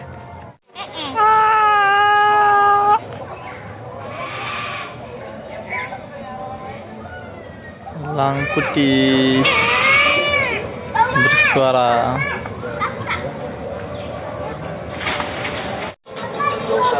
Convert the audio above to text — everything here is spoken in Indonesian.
putih bersuara